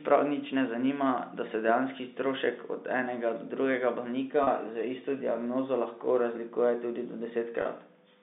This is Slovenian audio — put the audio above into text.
prav nič ne zanima, da se dejanski strošek od enega do drugega bolnika z isto diagnozo lahko razlikuje tudi do desetkrat.